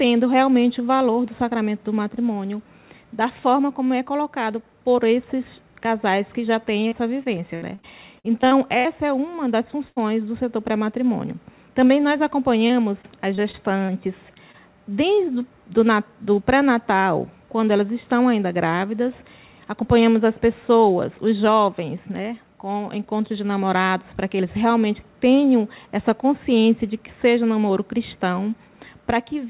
entendam realmente o valor do sacramento do matrimônio, da forma como é colocado por esses casais que já têm essa vivência. Né? Então, essa é uma das funções do setor pré-matrimônio. Também nós acompanhamos as gestantes desde o do, do pré-natal, quando elas estão ainda grávidas, acompanhamos as pessoas, os jovens, né, com encontros de namorados, para que eles realmente tenham essa consciência de que seja um namoro cristão, para que